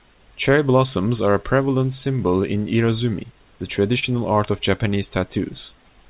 Cherry blossoms are a prevalent symbol in Irezumi, the traditional art of Japanese tattoos.